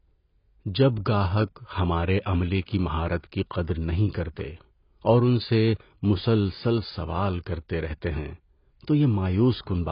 جب گاہک ہمارے عملے کی مہارت کی قدر نہیں کرتے اور ان سے مسلسل سوال کرتے رہتے ہیں تو یہ مایوس کن